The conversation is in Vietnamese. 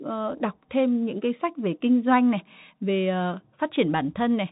ờ, đọc thêm những cái sách về kinh doanh này về ờ, phát triển bản thân này